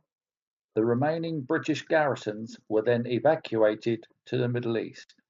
The remaining British garrisons were then evacuated to the Middle East.